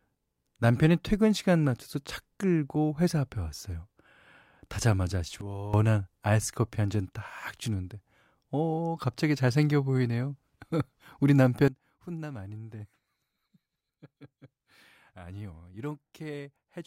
남편이 퇴근 시간 맞춰서 차 끌고 회사 앞에 왔어요. 타자마자 시원한 아이스 커피 한 잔 딱 주는데, 어, 갑자기 잘생겨 보이네요. 우리 남편 훈남 아닌데. 아니요. 이렇게